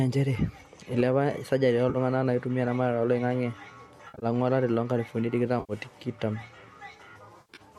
nchere ilepa esajati oltunga naitumia eramatare oloingage alangu olari loo nkalifuni tikitam o ttikitam.